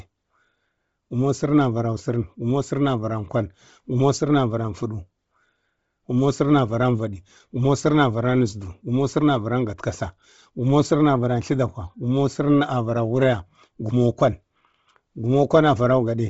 gumo seren avaro sərən, gumo sərən avərən kwan, gumo sərən avəran fudu, gumo sərən avəran vədi, gumo sərən avəran asdu, gumo sərən avəran gatkasa, gumo sərən aⱱərən tlaɗakwa, gumo sərən avəran wuraya, gumo kwan. Gumo kwan avəran gəde,